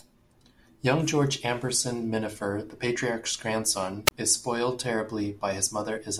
Young George Amberson Minafer, the patriarch's grandson, is spoiled terribly by his mother